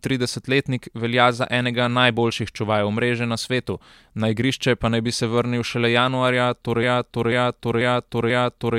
Enaintridesetletnik velja za enega najboljših čuvajev mreže na svetu, na igrišče pa naj bi se vrnil šele januarja, torej